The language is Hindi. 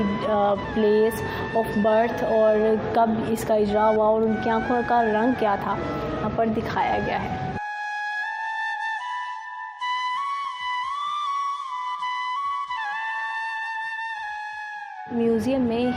प्लेस ऑफ बर्थ और कब इसका इजरा हुआ और उनकी आँखों का रंग क्या था पर दिखाया गया है म्यूज़ियम में